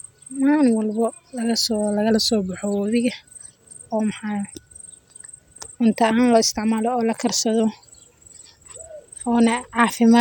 malin walbo lagalaso boxo wobiga oo maxa cunta ahan loo isticmaalo oo la karsado ona caafimad